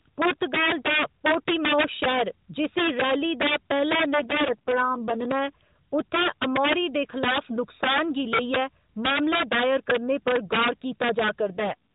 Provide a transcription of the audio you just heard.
पुर्तगाल दा पोर्टिमाओ शैह्‌र जिसी रैली दा पैह्‌‌ला निर्धारत पड़ांऽ बनना ऐ, उत्थै अमौरी दे खलाफ नुकसान गी लेइयै मामला दायर करने पर गौर कीता जा करदा ऐ।